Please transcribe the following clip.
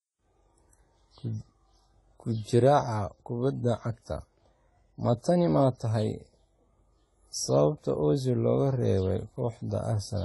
(Kujiraxaa Kubadda Cagta) Ma tani ma tahay sababta Ozil looga reebay kooxda Arsenal?